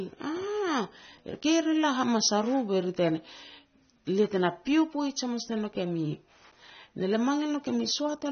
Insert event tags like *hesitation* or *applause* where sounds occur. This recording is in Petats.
"Aah, ke ri la hamas a ru be *hesitation* lia te na pio poij hamas ne nouk e mi, ne lia mangil nouk me soat e